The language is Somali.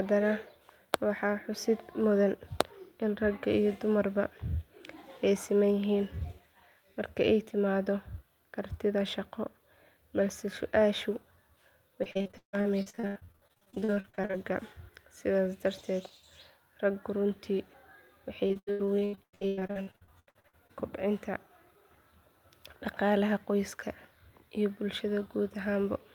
haddana waxaa xusid mudan in rag iyo dumarba ay siman yihiin marka ay timaaddo kartida shaqo balse su’aashu waxay tilmaamaysaa doorka ragga sidaas darteed raggu runtii waxay door weyn ka ciyaaraan kobcinta dhaqaalaha qoysaska iyo bulshada guud ahaan.